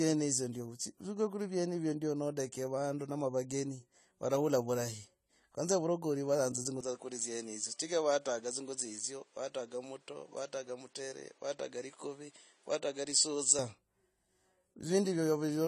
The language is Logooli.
dzienetsa ndya vuch siku yoguria dzienezo ndio nodek vondu ama vageni varaula vurahi. Kwanza evurogori vuyanza dzingutsa kuri dzinetso chigira vataga dzingutsa hizo, vataga muta, vataga mutere, vataga likuvi, vataga lisuza, vindu hivyo